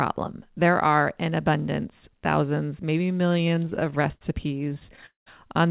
problem. There are an abundance, thousands, maybe millions of recipes on